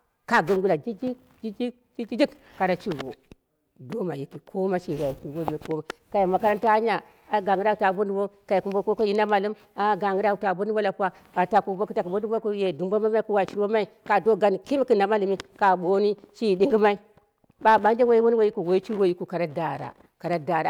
ka gɨm gɨla jijik jijik jijik jijik kare shurwo doma yiki koma shi wai shurwo nokɨra, kai makaranta anya ai gangɨre ai au ta bo dumbo kai kumbe goko yi na milkɨm a gangɨra au ta bo dumbo lapuwa, boku taku bo dumbo boku wai shurwo mamai ka ob garni kime gɨm na malɨmii ka ɓoni shi ɗingɨmai, ɓa ɓanje woi wunduwoi yikɨu woi shurwo yikɨu